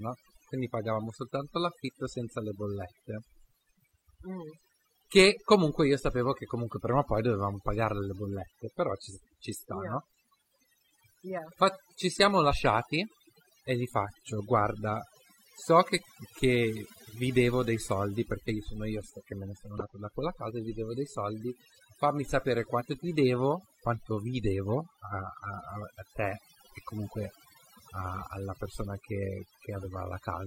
no? Quindi pagavamo soltanto l'affitto senza le bollette. Mm. Che comunque io sapevo che comunque prima o poi dovevamo pagare le bollette, però ci, ci sta, yeah. no? Yeah. Fa- ci siamo lasciati e gli faccio, guarda, So che, che, vi devo dei soldi perché io sono io che me ne sono andato da quella casa e vi devo dei soldi. Fammi sapere quanto ti devo, quanto vi devo a, a, a te e comunque a, alla persona che, che, aveva la casa.